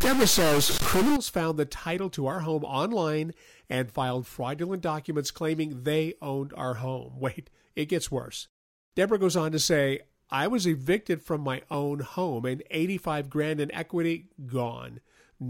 Deborah says criminals found the title to our home online and filed fraudulent documents claiming they owned our home. Wait, it gets worse. Deborah goes on to say, I was evicted from my own home and 85 grand in equity gone.